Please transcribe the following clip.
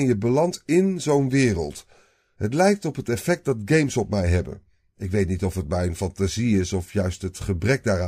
en je belandt in zo'n wereld. Het lijkt op het effect dat games op mij hebben. Ik weet niet of het mijn fantasie is of juist het gebrek daaraan,